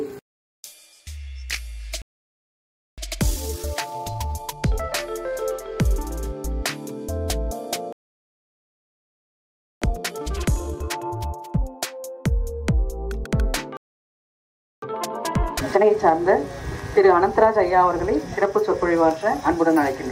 சென்னையை சார்ந்த திரு அனந்தராஜ் ஐயா அவர்களை சிறப்பு சொற்பொழிவாற்ற அன்புடன் அழைக்கின்றேன்